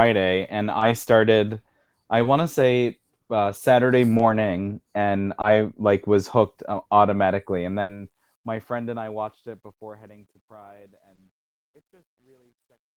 Friday and I started I want to say uh, Saturday morning and I like was hooked uh, automatically and then my friend and I watched it before heading to Pride, and it's just really sexy.